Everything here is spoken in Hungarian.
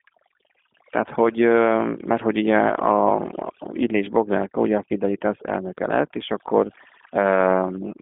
Tehát, hogy, mert hogy ugye a Illés Boglárka ugye a Fidelitas elnöke lett, és akkor